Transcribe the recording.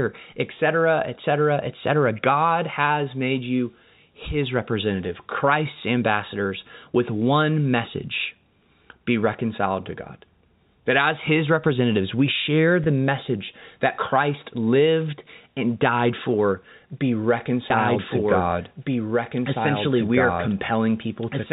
etc., etc., etc. God has made you his representative, Christ's ambassadors with one message: be reconciled to God that as his representatives, we share the message that Christ lived and died for, be reconciled to God. Essentially, we are compelling people to